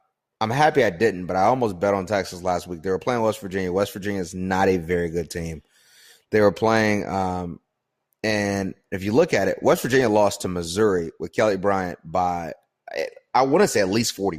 I'm happy I didn't, but I almost bet on Texas last week. They were playing West Virginia. West Virginia is not a very good team. They were playing, um, and if you look at it, West Virginia lost to Missouri with Kelly Bryant by, I want to say at least 40